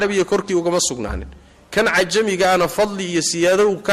carabiya korkii ugama sugnaanin kan cajamigaana fadli iyo siyaadow kan